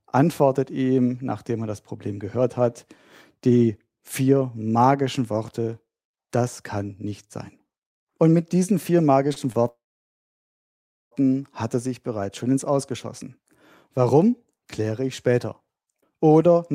antwortet ihm, nachdem er das Problem gehört hat, die vier magischen Worte, das kann nicht sein. Und mit diesen vier magischen Worten hat er sich bereits schon ins Ausgeschossen. Warum, kläre ich später. Oder